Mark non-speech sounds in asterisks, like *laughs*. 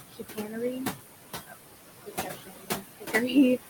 chicanery, uh, deception, *laughs* trickery